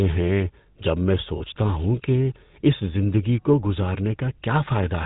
ہیں جب میں سوچتا ہوں کہ اس زندگی کو گزارنے کا کیا فائدہ